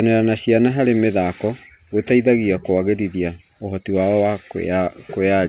na ciana harĩ mĩthako gũteithagia kũagĩrithia ũhoti wao wa kwĩyaria.